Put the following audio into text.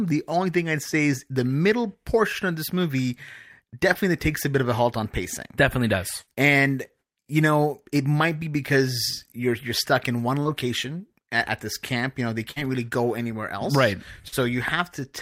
the only thing I'd say is the middle portion of this movie definitely takes a bit of a halt on pacing. Definitely does. And you know, it might be because you're you're stuck in one location at, at this camp. You know, they can't really go anywhere else. Right. So you have to tell